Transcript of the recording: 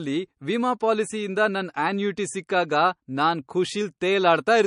ವಿಮಾ ಪಾಲಿಸಿಯಿಂದ ನನ್ ಅನ್ಯೂಇಟಿ ಸಿಕ್ಕಾಗ ನಾನ್ ಖುಷಿಲ್ ತೇಲಾಡ್ತಾ